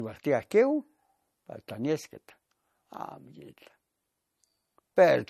niccheualtia ihqueu para tlanesqui, amo yitla. Pero